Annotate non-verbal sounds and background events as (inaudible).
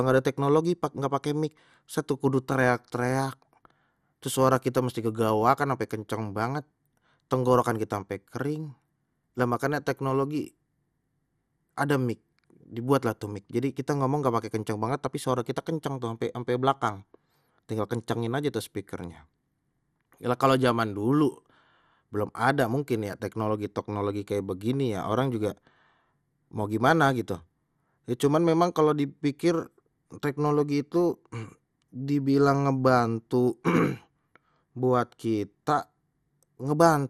nggak ada teknologi pak nggak pakai mic satu kudu tereak-tereak, trus suara kita mesti kegaowakan ampe kenceng banget, tenggorokan kita sampai kering, lha makannya teknologi ada mic, dibuatlah tu mic, jadi kita ngomong enggak pakai kencang banget tapi suara kita kencang tuh ampe ampe belakang, tinggal kencengin aja tuh speakernya. Kalau zaman dulu belum ada mungkin ya teknologi-teknologi kayak begini ya orang juga mau gimana gitu, ya cuman memang kalau dipikir teknologi itu dibilang ngebantu (noise) buat kita ngebantu,